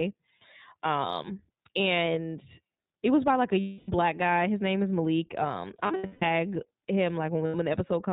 um, and it was by like a black guy. His name is Malik. Um, I'm gonna tag him like when when the episode comes